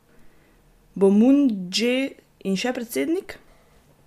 Bo Mun Dže In še predsednik?